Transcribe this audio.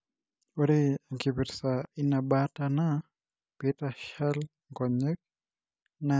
Ore enkipirta ina baata na pitashal inkonyek na